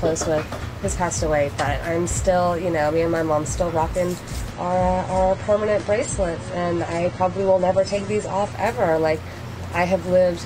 close with, has passed away, but I'm still, you know, me and my mom still rocking our uh, our permanent bracelets, and I probably will never take these off ever. Like, I have lived